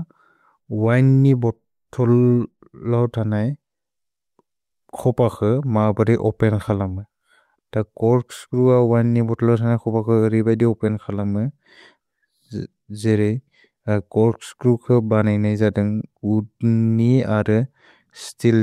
Wine नि बोतोल् लो तनै खोपक् म बदे ओपेन् क्सलम्। त कोर्क्स्क्रुअ वैन् नि बोतोल् लो तनै खोपक् रि बदे ओपेन् क्सलम्। जेरे कोर्क्स्क्रुअ बनेइन् ऐजदन्ग् उद्नि अर् स्तिल्नि